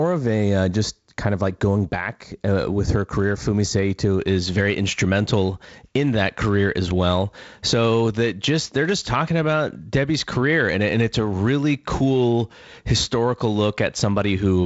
of a uh, just kind of like going back uh, with her career. Fumi Saito is very instrumental in that career as well. So that just they're just talking about Debbie's career, and and it's a really cool historical look at somebody who,